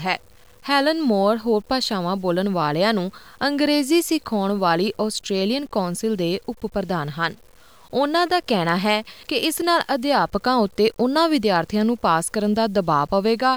ਹੈ। ਹੈਲਨ ਮੋਰ ਹੋਰ ਭਾਸ਼ਾਵਾਂ ਬੋਲਣ ਵਾਲਿਆਂ ਨੂੰ ਅੰਗਰੇਜ਼ੀ ਸਿਖਾਉਣ ਵਾਲੀ ਆਸਟ੍ਰੇਲੀਅਨ ਕੌਂਸਲ ਦੇ ਉਪ ਪ੍ਰਧਾਨ ਹਨ। ਉਹਨਾਂ ਦਾ ਕਹਿਣਾ ਹੈ ਕਿ ਇਸ ਨਾਲ ਅਧਿਆਪਕਾਂ ਉੱਤੇ ਉਹਨਾਂ ਵਿਦਿਆਰਥੀਆਂ ਨੂੰ ਪਾਸ ਕਰਨ ਦਾ ਦਬਾਅ ਪਵੇਗਾ